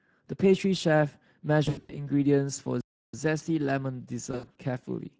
the pastry chef measured the ingredients for a zesty lemon dessert carefully